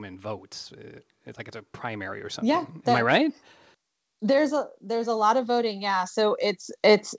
and votes. Uh, it's like it's a primary or something. Yeah, that, am I right? There's a there's a lot of voting. Yeah, so it's it's